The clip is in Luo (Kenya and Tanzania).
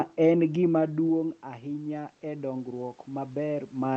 en gima duong’ ahinya e dongruok maber mar